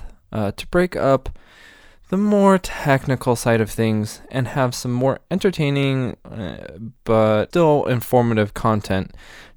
uh, to break up the more technical side of things and have some more entertaining uh, but still informative content